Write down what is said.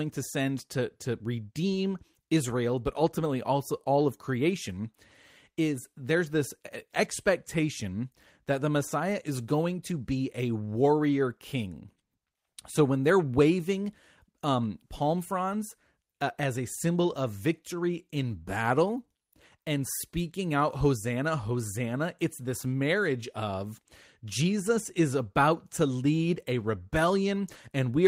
to send to, to redeem Israel, but ultimately also all of creation, is there's this expectation that the Messiah is going to be a warrior king. So when they're waving um, palm fronds uh, as a symbol of victory in battle, and speaking out Hosanna, Hosanna. It's this marriage of Jesus is about to lead a rebellion, and we